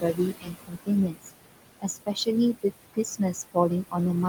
delivery and convenience especially with Christmas falling on a